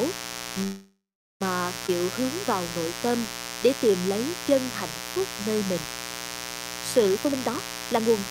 mà không chịu hướng vào nội tâm để tìm lấy chân hạnh phúc nơi mình sự vô minh đó là nguồn